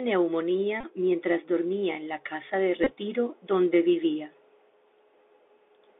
neumonía mientras dormía en la casa de retiro donde vivía.